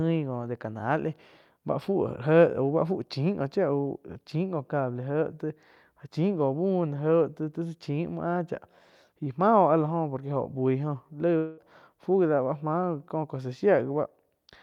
guin oh canal éh bá gu jé au bá gu chin oh chia au chin oh cable éh tih chin oh buh no je ti tza chim muho áh chá ih mah oh áh la jóh por que oh buih jo laig fu gi da báh máh có cosa shía gi báh